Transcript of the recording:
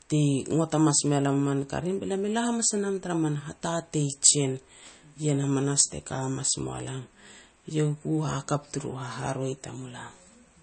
ti ngot hamas mea lam man ka ri ien be lam e la hamas a nam tara man hatatei jen. Ien hamanas te ka hamas mua lam. Eiau ku hahakap turu haharoi tamulam.